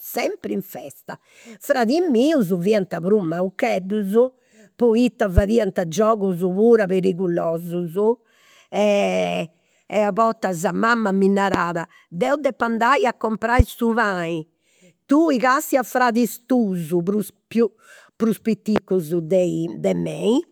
sempri in festa. Fradis mius fiant prus poita fadiant giogus puru perigulosus, e e a bortas mama mi narat, deu depu andai a comporai su pani, tui castia a fradis tuus prus prus piticus de de mei.